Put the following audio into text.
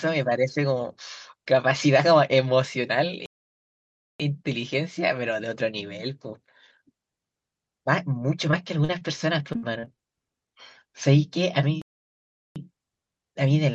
me parece como capacidad como emocional, e inteligencia, pero de otro nivel, pues. Más- mucho más que algunas personas, pues, hermano. ¿Sabéis que A mí. A mí del